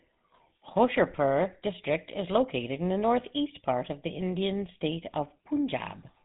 Hoshiarpur district is located in the north-east part of the Indian state of Punjab.